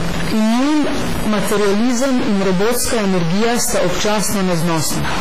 In njun materializem in robotska energija sta občasno neznosna.